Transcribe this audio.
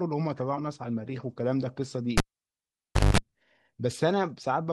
إن هم طلعوا ناس على المريخ والكلام ده القصة دي بس أنا ساعات